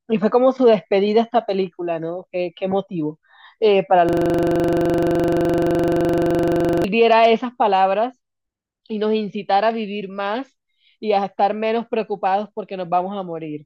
y fue como su despedida a esta película, ¿no? Qué, qué motivo eh, para él diera esas palabras y nos incitara a vivir más y a estar menos preocupados porque nos vamos a morir.